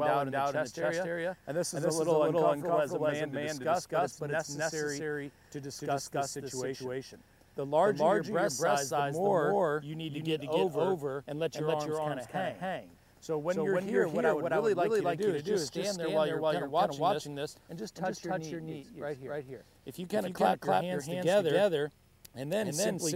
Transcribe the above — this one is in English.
well endowed in the chest area, and this is a little uncomfortable as a man to discuss, but it's necessary to discuss this situation. The larger your breast size, the more you need to get over and let your arms kind of hang. So when you're here, what I would really like you to do is just stand there while you're kind of watching this and just touch your knees right here if you kind of clap your hands together and then